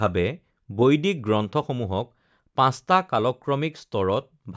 বৈদিক গ্ৰন্থসমূহক পাঁচটা কালক্ৰমিক স্তৰত